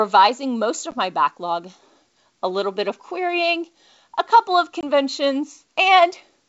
revising most of my backlog, a little bit of querying, a couple of conventions, and